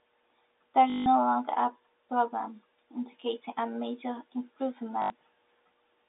That no longer a problem, indicating a major improvement.